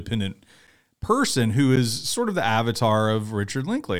independent person who is sort of the avatar of Richard Linklater.